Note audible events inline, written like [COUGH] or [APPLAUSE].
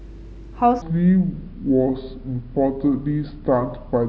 [UNINTELLIGIBLE] was reportedly stunned by